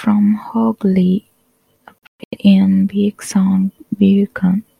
from "Hog Leg" appeared in Beck's song "Beercan".